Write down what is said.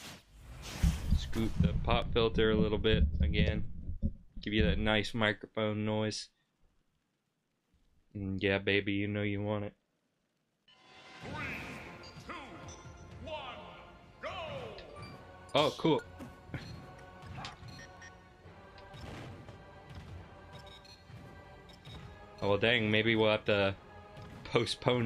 Scoot the pop filter a little bit again. Give you that nice microphone noise. And mm, yeah, baby, you know you want it. Three, two, one, go! Oh, cool. Oh, well, dang, maybe we'll have to postpone